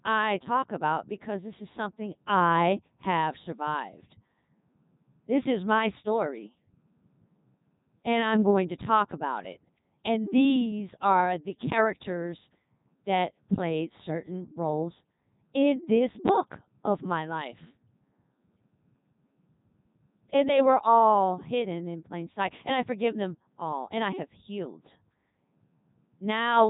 I talk about because this is something I have survived. This is my story. And I'm going to talk about it. And these are the characters that played certain roles in this book of my life. And they were all hidden in plain sight. And I forgive them all. And I have healed. Now